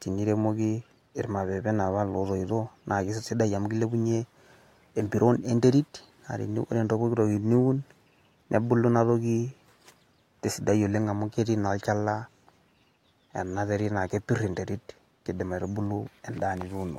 tiniremoki irmapepen otooito naa kitopir enterit , neeku kitubulu edaa aitobiraki.